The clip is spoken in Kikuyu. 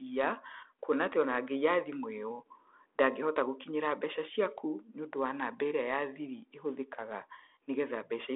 kuona atĩ ona angĩiya thimũ yaku, ndangĩhota gũkinyĩra mbeca ciaku nĩuũndũ wa namba ĩrĩa ya thiri ĩhũthĩkaga, nĩgetha mbeca